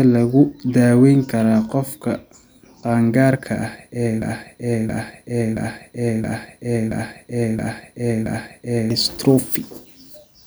lagu daweyn karaa qofka qaangaarka ah ee dystrophy?